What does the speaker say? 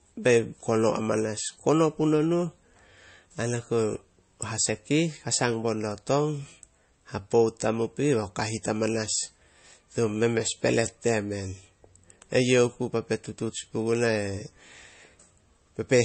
bei kono amanas. Kono puno nuh ai na ku hasek ih, kasang bo diao tong, hapout tamup ih o kahit amanas to memes pelet temen. Eyouh oku papu tutuut sin puguna pepeso